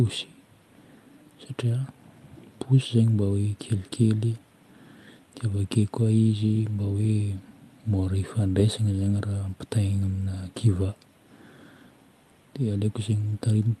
posy satria posy zagny mba hoe kelikely, dia avake koa izy mbô hoe mora ifandraisana zagny raha hoe ampitahaina amin'ny kiva. Dia aleoko zagny mitarimo